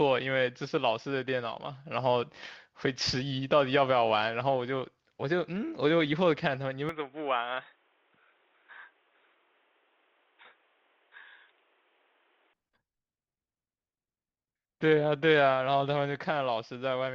措，因为这是老师的电脑嘛，然后会迟疑到底要不要玩，然后我就我就嗯，我就疑惑的看着他们，你们怎么不玩啊？对啊，对啊，然后他们就看着老师在外